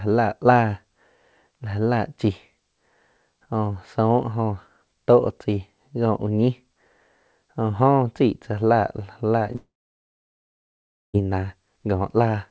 já lah láh la jáh láh chih jo sóh joh tóh chaig kóh úh ñih jo oh chig tzá ja láh chii náh kóh lah.